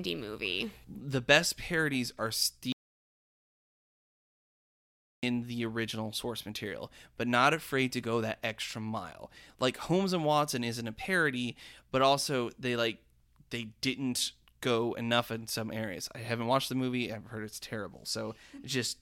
indie movie. The best parodies are steeped in the original source material, but not afraid to go that extra mile. Like Holmes and Watson isn't a parody, but also they like they didn't go enough in some areas. I haven't watched the movie. I've heard it's terrible. So just